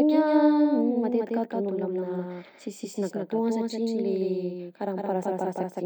igny a, igny matetika ataon'olona aminà sisisisinà gâteau satria igny le karaha miparasaparasaka